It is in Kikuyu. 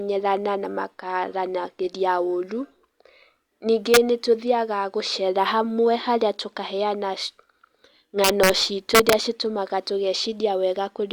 makamenyerana na makaranagĩria ũru, ningĩ nĩtũthiaga gũcera hamwe, harĩa tũkaheana ng'ano citũ iria citũmaga tũgeciria wega kũrĩ